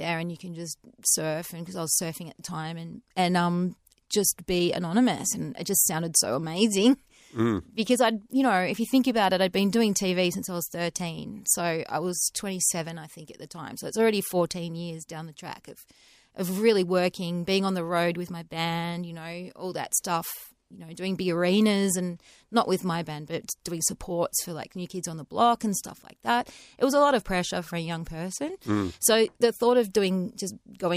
there, and you can just surf." And because I was surfing at the time, and and um, just be anonymous, and it just sounded so amazing. Mm. Because I'd, you know, if you think about it, I'd been doing TV since I was 13. So I was 27, I think, at the time. So it's already 14 years down the track of, of really working, being on the road with my band, you know, all that stuff, you know, doing big arenas and not with my band, but doing supports for like new kids on the block and stuff like that. It was a lot of pressure for a young person. Mm. So the thought of doing just going